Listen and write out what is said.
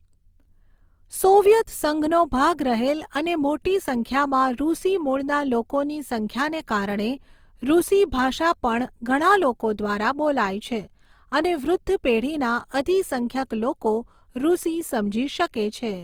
Soviet સંઘનો ભાગ રહેલ અને મોટી સંખ્યામાં રૂસી મૂળના લોકોની સંખ્યાને કારણે રૂસી ભાષા પણ ઘણાં લોકો દ્વારા બોલાય છે અને વૃદ્ધ પેઢીના અધિસંખ્યક લોકો રૂસી સમજી શકે છે.